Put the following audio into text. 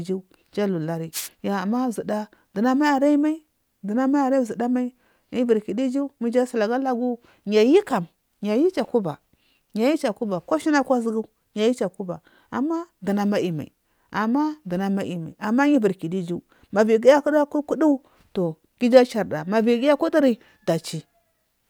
iju ki kidu iju giya kida abashikumai yayu cha machi mulimu munagu mulmuri iju kila ulari ama zuda dunama aiyi araimai dunama aiyi aralma zudamai yu iviri kidu iju shili agalagul niyu kam niyu kikuba niyu kikuba koshna kojufu niyu ki kuba ama dunama aiyimai ama dunama ayimal amayu iviri kidu iju mavivigiya kuda kudu toh ku iju acharda toh maviyi giya kuduri dachi.